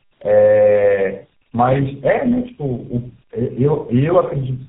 é, mas é, né? Tipo, o, eu, eu acredito